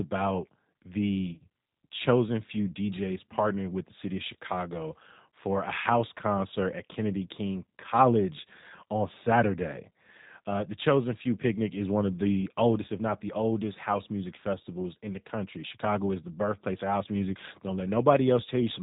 about the chosen few DJs partnering with the city of Chicago for a house concert at Kennedy King College on Saturday. Uh, the Chosen Few Picnic is one of the oldest, if not the oldest, house music festivals in the country. Chicago is the birthplace of house music. Don't let nobody else tell you some